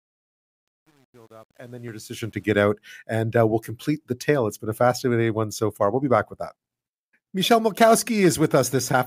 clouds started to really build up, and then your decision to get out, and uh, we'll complete the tale. It's been a fascinating one so far. We'll be back with that. Michelle Milkowski is with us this half